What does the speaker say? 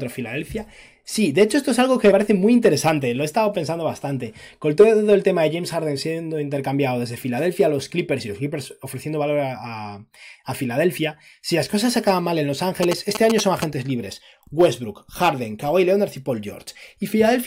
a Filadelfia? Sí, de hecho esto es algo que me parece muy interesante, lo he estado pensando bastante. Con todo el tema de James Harden siendo intercambiado desde Filadelfia a los Clippers y los Clippers ofreciendo valor a, Filadelfia, si las cosas se acaban mal en Los Ángeles, este año son agentes libres. Westbrook, Harden, Kawhi Leonard y Paul George. Y Filadelfia